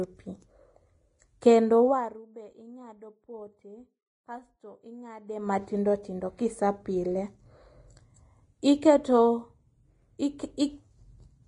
pi. Waru be ing'ado pote, kasto ing'ade matindo tindo kise pile. Iketo